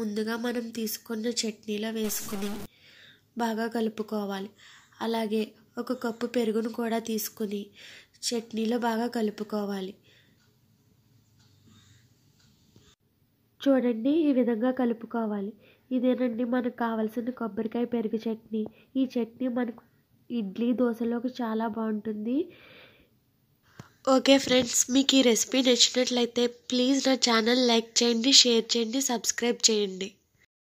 ముందుగా మనం తీసుకున్న చట్నీలో వేసుకుని బాగా కలుపుకోవాలి అలాగే ఒక కప్పు పెరుగును కూడా తీసుకుని చట్నీలో బాగా కలుపుకోవాలి చూడండి ఈ విధంగా కలుపుకోవాలి ఇదేనండి మనకు కావలసిన కొబ్బరికాయ పెరుగు చట్నీ ఈ చట్నీ మనకు ఇడ్లీ దోశలోకి చాలా బాగుంటుంది ఓకే ఫ్రెండ్స్ మీకు ఈ రెసిపీ నచ్చినట్లయితే ప్లీజ్ నా ఛానల్ లైక్ చేయండి షేర్ చేయండి సబ్స్క్రైబ్ చేయండి